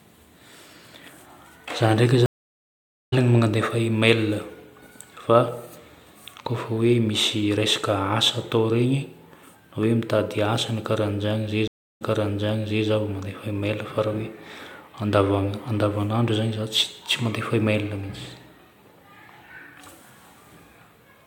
Za ndraika zagny mahalagna mandefa email fa kôfa hoe misy resaka asa atao regny, hoe mitady asa na karan'izagny izay za vô mandefa email fa raha hoe andavanandro zagny za tsy mandefa email mihitsy.